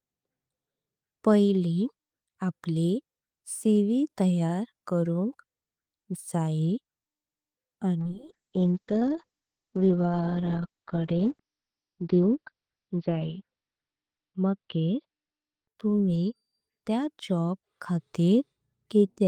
पहिली आपली सीवी तयार करूनक इंटरव्यूअर। राख दीऊनक जायो मगर। तुमी त्या जॉब खातीर कितले